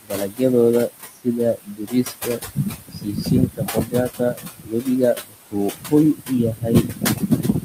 dalagyadooda sida bariiska, sisinta iyo khudradda. Webigu wuxuu hoy u yahay